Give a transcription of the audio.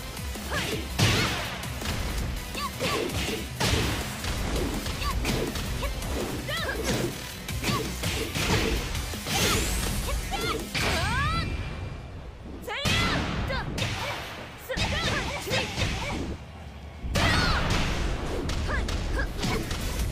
い。h